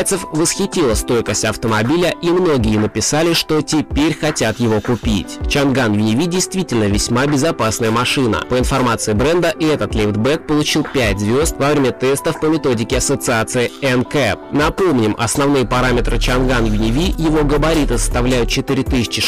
восхитила стойкость автомобиля, и многие написали, что теперь хотят его купить. Чанган Юниви действительно весьма безопасная машина. По информации бренда, этот лифтбэк получил 5 5 звезд во время тестов по методике ассоциации NCAP. Напомним, основные параметры Чанган Юниви, его габариты составляют